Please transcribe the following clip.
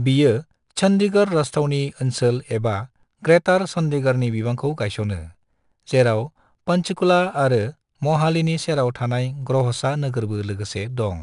बियो चंडीगढ़ राजथावनि ओनसोल एबा ग्रेटर चंडीगढ़नि बिबांखौ गायसनो, जेराव पंचकुला आरो मोहालीनि सेराव थानाय ग्रहसा नोगोरबो लोगोसे दं।